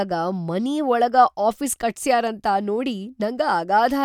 ಮನಿ ಒಳಗಾ ಆಫೀಸ್‌ ಕಟ್ಸ್ಯಾರಂತ ನೋಡಿ ನಂಗ ಅಗಾಧಾಯ್ತು.